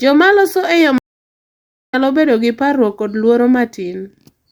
Joma loso e yo nyalo bedo gi parruok kod luoro matin,